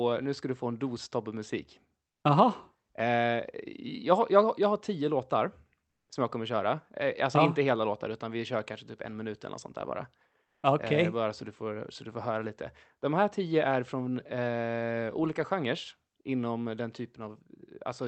få, nu ska du få en dos Tobbe-musik. Jaha. Eh, jag, jag, jag har tio låtar som jag kommer köra. Eh, alltså ja. inte hela låtar, utan vi kör kanske typ en minut eller något sånt där bara. Okej. Okay. Eh, bara så du, får, så du får höra lite. De här tio är från eh, olika genrer inom den typen av... Alltså